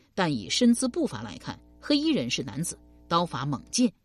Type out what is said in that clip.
但以身姿步伐来看，黑衣人是男子，刀法猛健，